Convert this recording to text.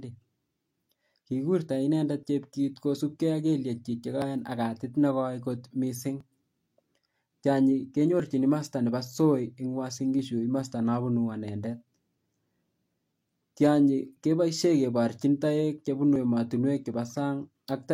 nandikikurta inendet chepkit kosibgei ak kelyek chik chekoen ak katit negoi kot mising tianyi kenyorchin masta Nebo soiben uasungishu en kamasta neabunu anendet tianyi kebaishen kebarchin Taek chebunu ematunwek chebo sang ak